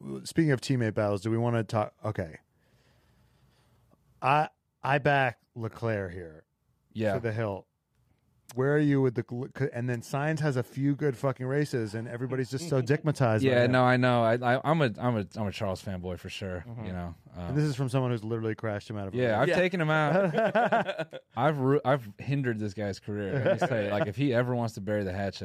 Speaking of teammate battles, do we want to talk? Okay, I I back Leclerc here. Yeah, to the hill where are you with the and then Sainz has a few good fucking races and everybody's just so dickmatized yeah no i know I, I am a i'm a i'm a charles fanboy for sure mm-hmm. you know um, this is from someone who's literally crashed him out of yeah life. i've yeah. taken him out i've ru- i've hindered this guy's career say like if he ever wants to bury the hatchet